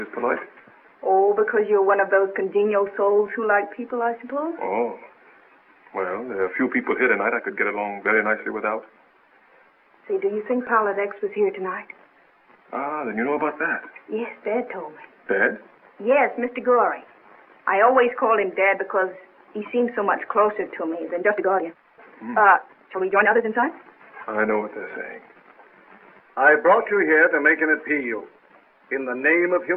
it's polite? Oh, because you're one of those congenial souls who like people, I suppose? Oh. Well, there are few people here tonight I could get along very nicely without. See, do you think Pilot X was here tonight? Ah, then you know about that. Yes, Dad told me. Dad? Yes, Mr. Gory. I always called him Dad because he seemed so much closer to me than just a guardian. Mm. Uh, shall we join the others inside? I know what they're saying. I brought you here to make an appeal in the name of